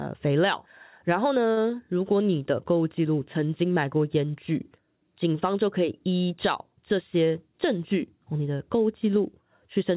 呃肥料。然后呢，如果你的购物记录曾经买过烟具，警方就可以依照这些证据，哦，你的购物记录去申